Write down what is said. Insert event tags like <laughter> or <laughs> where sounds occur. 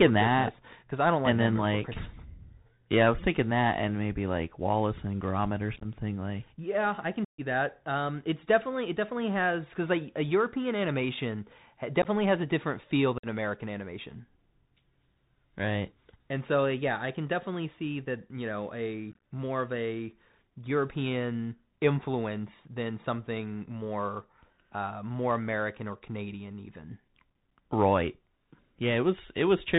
that because I don't like and then like Christmas. <laughs> Yeah, I was thinking that, and maybe like Wallace and Gromit or something like. Yeah, I can that. Um, it's definitely it definitely has because like a European animation definitely has a different feel than American animation. Right. And so yeah, I can definitely see that you know a more of a European influence than something more uh, more American or Canadian even. Right. Yeah, it was it was